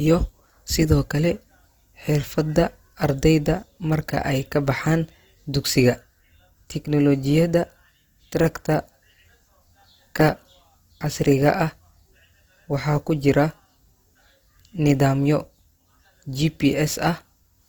iyo sidoo kale xirfadda ardayda marka ay ka baxaan dugsiga. Tignoolajiyada tractor-ka casriga ah waxaa ku jira nidaamyo GPS ah,